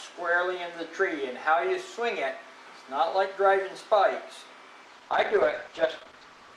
squarely into the tree and how you swing it, it's not like driving spikes. I do it just